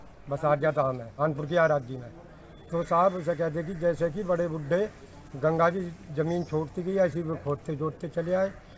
बस आ गया था हमें कानपुर की आराजी में तो साहब उसे कहते कि जैसे कि बड़े बुढ़े गंगा की ज़मीन छोड़ती गई ऐसी वो खोदते जोड़ते चले आए